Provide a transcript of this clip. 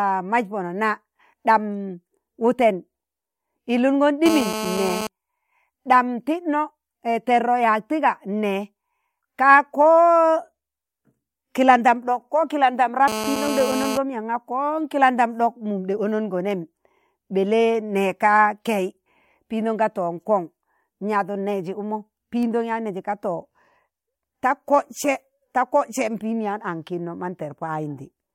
ɓa maj pono na, ɗam wuten iluṇgọn ɗimin? n'ne ɗam tidno tẹrọ yak tịgạ nne̱. ka ko kilandam ɗok ko kilandam rap piidon ɗe onangom ya? nga kon kilandam ɗok mum ɗe onango nem belle ne ka kei pindon ga to n'kon, nyadon neji ukmo pindon yaan neji ka ta kọdsẹ ta kọdsẹ piim yaan ankno ma ter payindi